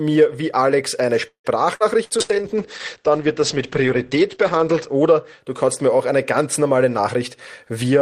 mir wie Alex eine Sprachnachricht zu senden. Dann wird das mit Priorität behandelt oder du kannst mir auch eine ganz normale Nachricht via